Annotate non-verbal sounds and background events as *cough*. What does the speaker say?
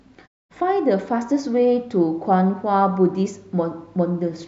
Find the fastest way to Kwang Hua Buddhist *unintelligible* Monastery